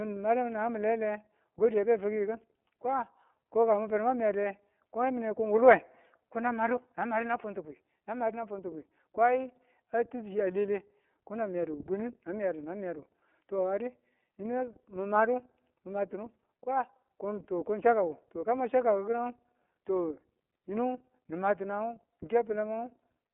n madu kinan m layulaye. wuka kidi abe fuki ko a kami badu ma miyade ko ng wuluwe konan madu na madu na funtibwi nan madu nan funtibei ko titu chi alele ko nan miyadu bwenin namiadu na miyadu ari yinu mi madu mi matinu ko a koto n chaukaku nan madu to kan ngu ma chaukaku mi madan ngu yinu nimati nangan ngu ke falan mangu